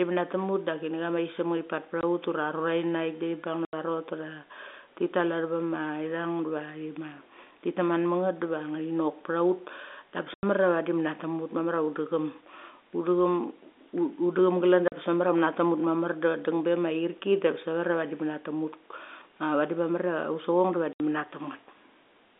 menatem mut da kini chama isim ngithi pat pa ut ra rura thi naik di thi bang nava rot ura, thi tal achevama ithang diva thi talava ithang dava nga thi nokpth ut de bes mamar ia vadi manatem ut. Mamar chudechem glan da bes mamar mentem ut mamar da deng be ma erki da bes mamar vadi mentem ut, da dusochong de vadi mentem nget.